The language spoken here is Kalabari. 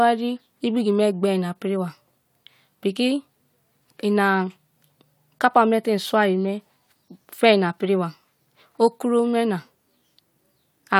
wari igbigi me gbe ina piri wa piki ina kapa me te̠ in sua yeme fe ina pri wa, okuro me na